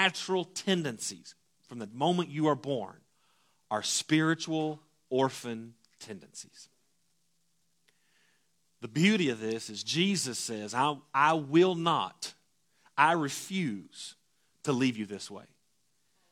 natural tendencies from the moment you are born are spiritual orphan tendencies. The beauty of this is Jesus says, I, I will not, I refuse to leave you this way.